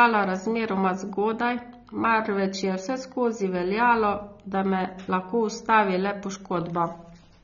razmeroma zgodaj, marveč je vseskozi veljalo, da me lahko ustavi le poškodba.